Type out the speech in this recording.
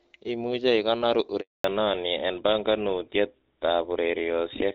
imuje igonor urerenoni en panganutiet ureriosyek